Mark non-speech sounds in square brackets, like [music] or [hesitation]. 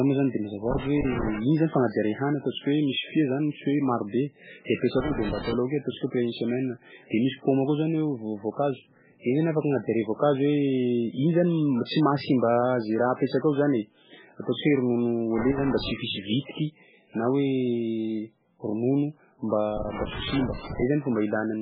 moa zany de mazava hoazy hoe igny zany fagnajaria hany ataontsika hoe misy fia zany ohatsy hoe marobe de apetsaky ao de mba atao laoky ataontsika hoe après une semaine de misy paoma koa zany ao vo- voankazo, de igny afaky agnajariva voankazo hoe igny zany tsy mahasimba zay raha apetsaky ao zany e, ataontsika hoe ronono au lait zany mba tsy ho hisy vitiky na hoe [hesitation] ronono mba mba tsy ho simba. Zay zany fomba ilana ny